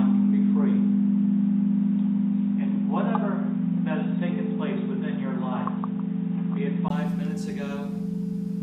can be free. And whatever that has taken place within your life, be it five minutes ago,